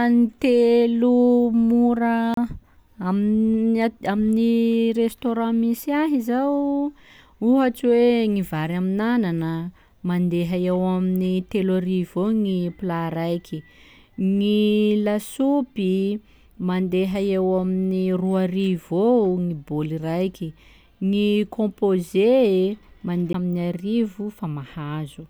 hany telo mora amin- amin'ny restaurant misy ahy zao: ohatsy hoe gny vary amin'ananana, mandeha eo amin'ny telo arivo eo gny plat raiky, gny lasopy mandeha eo amin'ny roa arivo ô gny bôly raiky, gny compose mandeha amin'ny arivo fa mahazo.